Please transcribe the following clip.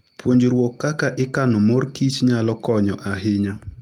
Puonjruok kaka ikano mor kich nyalo konyo ahinya.